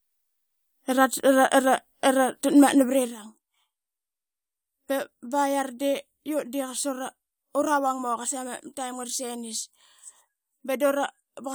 i ratmatna varirang. Bai yara de qasa ut de ura vang maqas